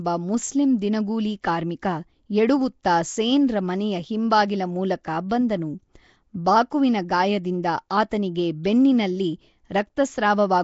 Muslim ದಿನಗೂಲಿ ಕಾರ್ಮಿಕ ಎಡವುತ್ತಾ ಸೇನ್‌ರ ಮನೆಯ ಹಿಂಬಾಗಿಲ ಮೂಲಕ ಬಂದನು, ಬಾಕುವಿನ ಗಾಯದಿಂದ ಆತನಿಗೆ ಬೆನ್ನಿನಲ್ಲಿ ರಕ್ತಸ್ರಾವವಾಗುತ್ತಿತ್ತು.